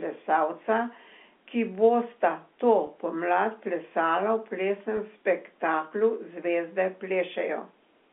plesalca, ki bosta to pomlad plesala v plesnem spektaklu Zvezde plešejo.